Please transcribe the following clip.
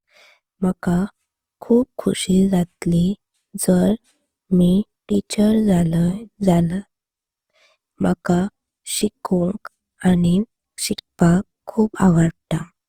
मकां खूप खुशी। जातली जर हांव टीचर जाले जाल्यार। मकां शिकोंक आनी शिकपाक खूप आवडता